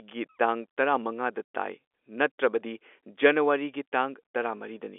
ꯇꯥꯡ ꯇꯔꯥꯃꯉꯥꯗ ꯇꯥꯏ ꯅꯠꯇ꯭ꯔꯕꯗꯤ ꯖꯅꯨꯋꯥꯔꯤꯒꯤ ꯇꯥꯡ ꯇꯔꯥꯃꯔꯤꯗꯅꯤ꯫